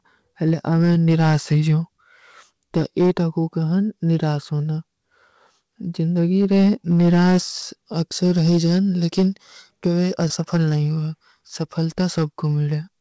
ହଲେ ଆମେଂ ନିରାସ ହୈ ଜୀଵା, ତେ ଏଟା କୋ କହାନ ନିରାସ ହୋନା। ଜିନଦଗୀ ରହେ ନିରାସ ଅକ୍ଶଵ ରହୀ ଜାନ, ଲେକିନ କ୍ଯୋଂକି ଅସଫଲ ନହୀଂ ହୋଗା। ସଫଲତା ସବକୋ ମିଲ ରହା ହୈ।